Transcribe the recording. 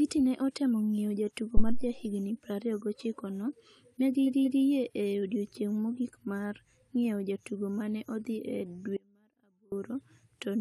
City ne otemo ng’iewo jatugo ma jahigni 29 no, ne giyie e odiechieng’ mogik mar ng’iewo jatugo ma ne odhi e dwe aboro, to